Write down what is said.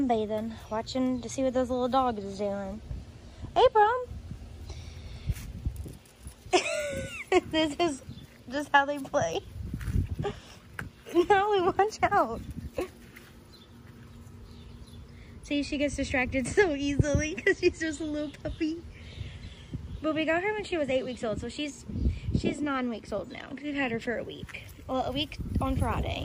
sunbathing, watching to see what those little dogs is doing. Abram. this is just how they play. Now we watch out. See, she gets distracted so easily because she's just a little puppy. But we got her when she was eight weeks old, so she's she's nine weeks old now. We've had her for a week. Well, a week on Friday.